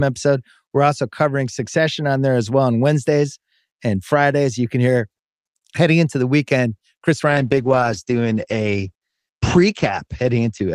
episode. We're also covering Succession on there as well on Wednesdays and Fridays. You can hear heading into the weekend, Chris Ryan Big Waz doing a precap heading into